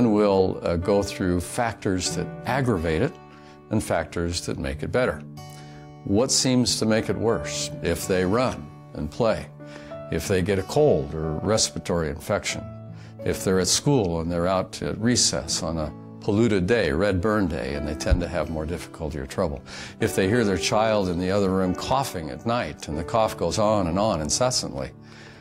we'll uh, go through factors that aggravate it and factors that make it better. What seems to make it worse if they run and play, if they get a cold or respiratory infection, if they're at school and they're out at recess on a polluted day, red burn day, and they tend to have more difficulty or trouble. If they hear their child in the other room coughing at night and the cough goes on and on incessantly,